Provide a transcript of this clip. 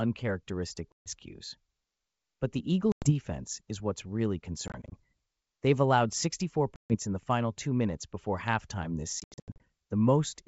uncharacteristic miscues. But the Eagles' defense is what's really concerning. They've allowed 64 points in the final two minutes before halftime this season, the most